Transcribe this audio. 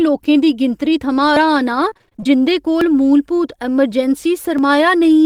लोकें दी गिनतरी थमां हैरान आं जिं'दे कोल मूलभूत अमरजैंसी सरमाया नेईं